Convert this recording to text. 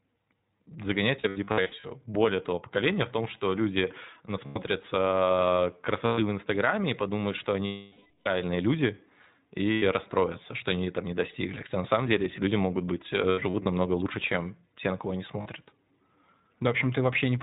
загоняют тебя в депрессию. Более того, поколение в том, что люди насмотрятся красоты в Инстаграме и подумают, что они неправильные люди, и расстроятся, что они там не достигли. Хотя на самом деле эти люди могут быть, э, живут намного лучше, чем те, на кого они смотрят. В общем, ты вообще ни